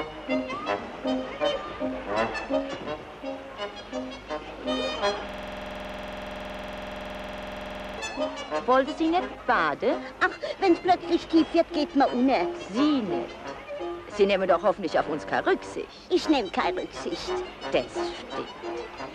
Wollte sie nicht baden? Ach, wenn's plötzlich tief wird, geht man ohne. Sie nicht. Sie nehmen doch hoffentlich auf uns keine Rücksicht. Ich nehme keine Rücksicht. Das stimmt.